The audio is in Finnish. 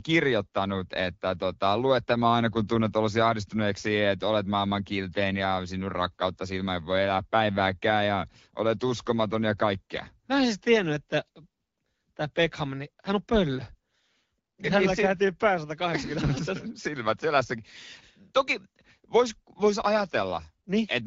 kirjoittanut, että tota, luet tämä aina, kun tunnet olosi ahdistuneeksi, että olet maailman kiltein ja sinun rakkautta silmä ei voi elää päivääkään ja olet uskomaton ja kaikkea. Mä en siis tiennyt, että tämä Beckham, niin hän on pöllö. Niin hänellä niin, si- käytiin pää 180 Silmät selässäkin. Toki voisi vois ajatella, niin. Et